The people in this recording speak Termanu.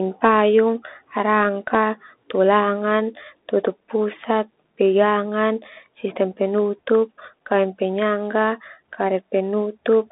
payung, rangka, tulangan, tutup pusat, pegangan, sistem penutup, kain penyangga, karet penutup,